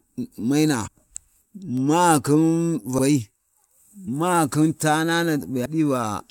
maina, makhin Varagwai makhin tanana bu ɗiva